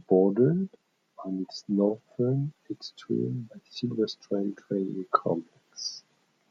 bordered on its northern extreme by Silver Strand Training Complex.